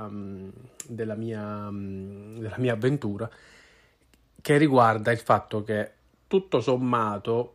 mm, della, mia, mm, della mia avventura, che riguarda il fatto che tutto sommato